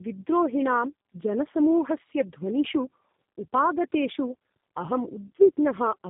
विद्रोहिणां जनसमूहस्य ध्वनिषु उपागतेषु अहम् उद्विग्नः